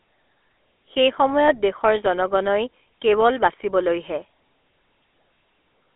সেই সময়ত দেশৰ জনগণই কে ৱল বাচিবলৈহে